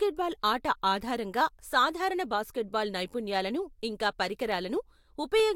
basketball ఆట ఆధారంగా సాధారణ బాస్కెట్బాల్ నైపుణ్యాలను ఇంకా పరికరాలను ఉపయోగించి